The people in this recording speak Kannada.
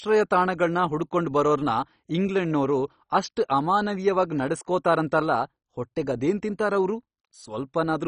ಆಶ್ರಯತಾಣಗಳ್ನ ಹುಡುಕ್ಕೊಂಡ್ ಬರೋರ್ನ ಇಂಗ್ಲೆಂಡ್ನೋರು ಅಷ್ಟ್ ಅಮಾನವೀಯವಾಗ್ ನಡೆಸ್ಕೋತಾರಂತಲ, ಹೊಟ್ಟೆಗದೇನ್ ತಿಂತಾರ್ ಅವ್ರು! ಸ್ವಲ್ಪನಾದ್ರೂ